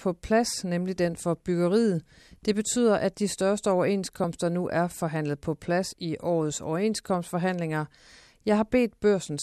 på plads, nemlig den for byggeriet. Det betyder, at de største overenskomster nu er forhandlet på plads i årets overenskomstforhandlinger. Jeg har bedt børsens